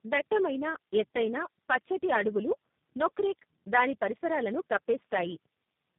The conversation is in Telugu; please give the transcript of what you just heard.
దట్టమైన, ఎత్తైన, పచ్చటి అడవులు నోక్రెక్, దాని పరిసరాలను కప్పేస్తాయి.